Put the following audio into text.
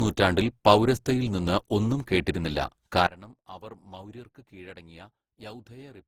നൂറ്റാണ്ടിൽ പൗരസ്ഥയിൽ നിന്ന് ഒന്നും കേട്ടിരുന്നില്ല, കാരണം അവർ മൗര്യർക്ക് കീഴടങ്ങിയ യൗധേയ